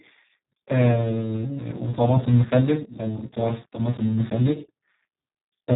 آه وطماطم مخلل لو تعرف الطماطم المخلل